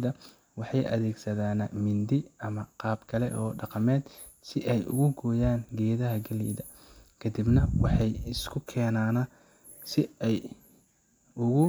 waxay adeegsanayaan mindi ama qaab kale oo dhaqameed si ay ugu gooyaan geedaha galleyda, kadibna waxay isu keenaana si ay ugu